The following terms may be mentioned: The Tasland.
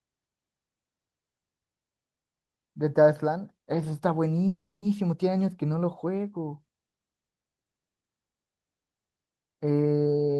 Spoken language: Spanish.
The Tasland, eso está buenísimo, tiene años que no lo juego. Eh,